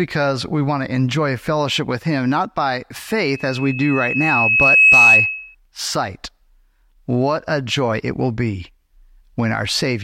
because we want to enjoy fellowship with Him, not by faith as we do right now, but by sight. What a joy it will be when our Savior